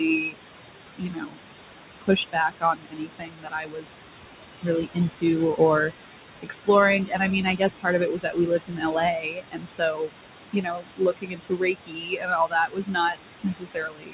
you know, pushed back on anything that I was really into or exploring. And I mean, I guess part of it was that we lived in LA. And so you know, looking into Reiki and all that was not necessarily